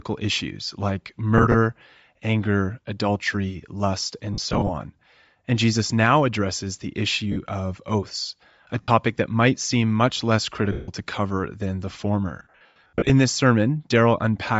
issues like murder, anger, adultery, lust, and so on. And Jesus now addresses the issue of oaths, a topic that might seem much less critical to cover than the former. But in this sermon, Darrell unpacks